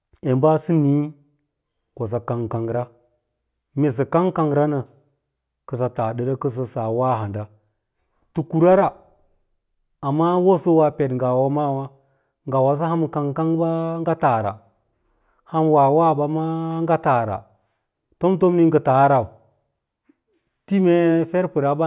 emba sɚ nii ko sɚ kang kangra, mee sɚ kang kangra nɚ kɚ sɚ taa hanɗa kɚnso saa wa tɚ kirra ra, amma, wosɚ woa peɗ ngawa maawà waso ham kang kaugɓa ngɚ tara, ham wawaɓa maa ngɚ tara, tomtomin ngɚ taarau, ti mee fer pɚraaɓan